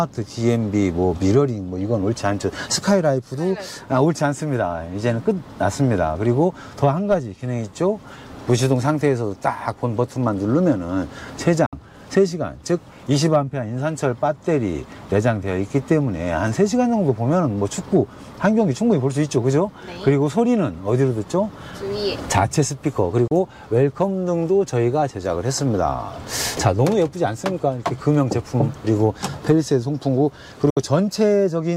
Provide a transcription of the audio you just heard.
DMB 뭐 미러링 뭐 이건 옳지 않죠. 스카이라이프도 아, 옳지 않습니다. 이제는 끝났습니다. 그리고 더 한 가지 기능이 있죠. 무시동 상태에서 도딱 본 버튼만 누르면은 최장 3시간 즉 20A 인산철 배터리 내장되어 있기 때문에 한 3시간 정도 보면은 뭐 축구 한 경기 충분히 볼 수 있죠 그죠 네. 그리고 소리는 어디로 듣죠 주위에. 자체 스피커 그리고 웰컴 등도 저희가 제작을 했습니다 자 너무 예쁘지 않습니까 이렇게 금형 제품 그리고 페리스의 송풍구 그리고 전체적인